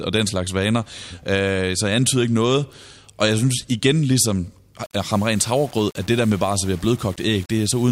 og, og den slags vaner, øh, så jeg antyder ikke noget. Og jeg synes igen, ligesom Hamrens havregrød, at det der med bare at servere blødkogt æg, det så